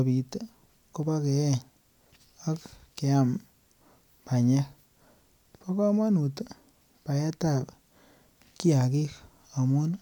ih kebokeeny, akiam banyek, bo komanut baetab kiagik amuun